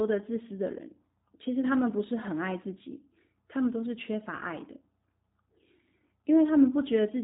的自私的人，其实他们不是很爱自己，他们都是缺乏爱的。因为他们不觉得自